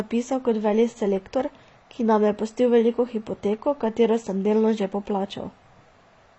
zapisal kot velik selektor, ki nam je pustil veliko hipoteko, katero sem delno že poplačal.